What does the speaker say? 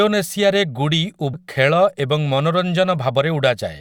ଇଣ୍ଡୋନେସିଆରେ ଗୁଡ଼ି ଖେଳ ଏବଂ ମନୋରଞ୍ଜନ ଭାବରେ ଉଡ଼ାଯାଏ ।